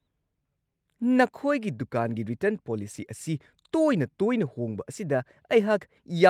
ꯅꯈꯣꯏꯒꯤ ꯗꯨꯀꯥꯟꯒꯤ return policy ꯑꯁꯤ ꯇꯣꯏꯅ-ꯇꯣꯏꯅ ꯍꯣꯡꯕ ꯑꯁꯤꯗ ꯑꯩꯍꯥꯛ